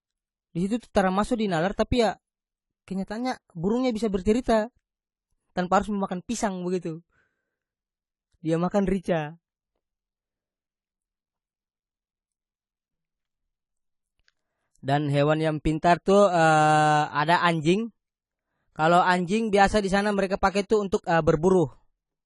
Di situ tu tara maso di nalar tapi ya kenyataanya burungnya bisa bercerita tanpa harus memakan pisang begitu dia makan rica dan hewan yang pintar tu ada anjing kalo anjing biasa di sana mereka pake itu untuk berburuh